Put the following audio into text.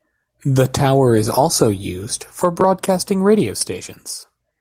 The tower is also used for broadcasting radio stations.